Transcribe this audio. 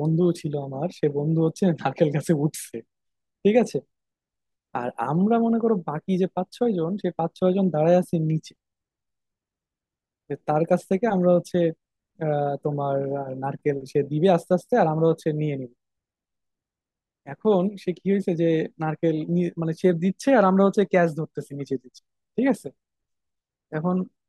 বন্ধু ছিল আমার সে বন্ধু হচ্ছে নারকেল গাছে উঠছে ঠিক আছে আর আমরা মনে করো বাকি যে পাঁচ ছয় জন সেই পাঁচ ছয় জন দাঁড়ায় আছে নিচে যে তার কাছ থেকে আমরা হচ্ছে আহ, তোমার আহ, নারকেল সে দিবে আস্তে আস্তে আর আমরা হচ্ছে নিয়ে নিব এখন সে কি হয়েছে যে নারকেল নি- মানে সে দিচ্ছে আর আমরা হচ্ছে ক্যাচ ধরতেছি নিচে দিচ্ছি ঠিক আছে এখন